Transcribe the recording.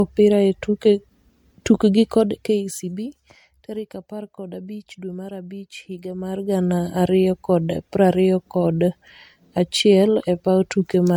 opira e tukgi kod KCB tarik apar kod abich dwe mar abich higa mar gan ariyokod prariyokod achiel e paw tuke ma